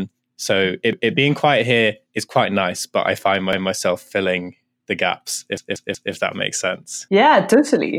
so it being quiet here is quite nice, but I find myself filling the gaps, if that makes sense. Yeah, totally.